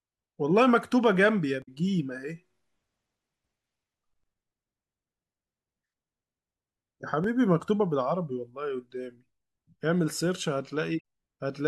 والله مكتوبة جنبي يا بالجيم اهي يا حبيبي مكتوبة بالعربي والله قدامي اعمل سيرش هتلاقي هتلاقي